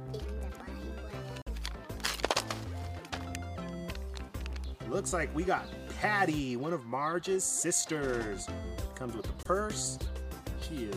in the blind bag. Looks like we got Patty, one of Marge's sisters. Comes with a purse. She